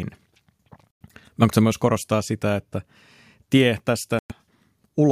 Mönksen myös korostaa sitä, että tie tästä